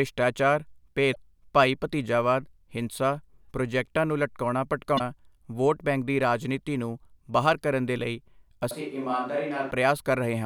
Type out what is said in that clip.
ਭ੍ਰਿਸ਼ਟਾਚਾਰ, ਭੇਦਭਾਵ, ਭਾਈ ਭਤੀਜਾਵਾਦ, ਹਿੰਸਾ, ਪ੍ਰੋਜੈਕਟਾਂ ਨੂੰ ਲਟਕਾਉਣਾ ਭਟਕਾਉਣਾ, ਵੋਟ ਬੈਂਕ ਦੀ ਰਾਜਨੀਤੀ ਨੂੰ ਬਾਹਰ ਕਰਨ ਦੇ ਲਈ ਅਸੀਂ ਇਮਾਨਦਾਰੀ ਨਾਲ ਪ੍ਰਯਾਸ ਕਰ ਰਹੇ